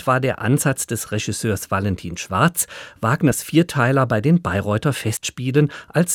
war der Ansatz des Regisseurs Valentin Schwarz, Wagners Vierteiler bei den Bayreuther Festspielen als